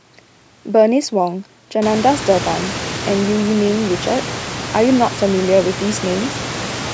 Bernice Wong Janadas Devan and Eu Yee Ming Richard are you not familiar with these names